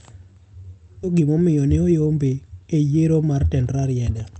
gimomio ne oyombe e yiero mar tend Rarieda.